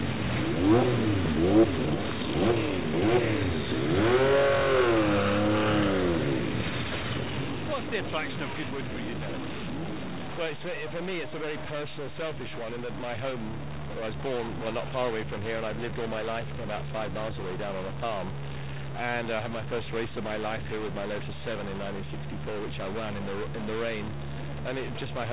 What's the attraction of Goodwood for you Derek? Well, for me, it's a very personal, selfish one in that my home, I was born, well, not far away from here, and I've lived all my life about five miles away down on a farm. And I had my first race of my life here with my Lotus 7 in 1964, which I won in the, in the rain and it just my